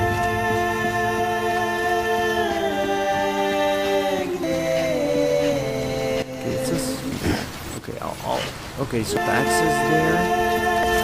it says Okay, I'll, I'll Okay, so access there.